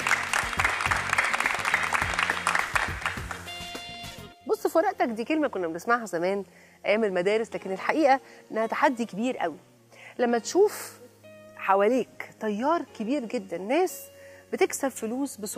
دي كلمه كنا بنسمعها زمان ايام المدارس لكن الحقيقه انها تحدي كبير قوي لما تشوف حواليك تيار كبير جدا ناس بتكسب فلوس بسرعه